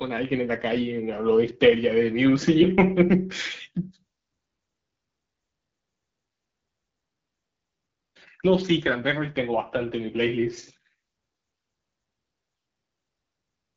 con alguien en la calle me habló de Histeria de Muse y yo, No, sí, Cranberries tengo bastante en mi playlist.